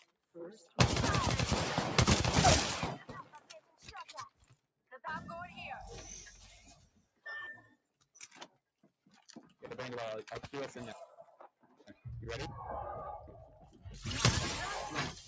1st The thing about like, I'll cue us in there. You ready?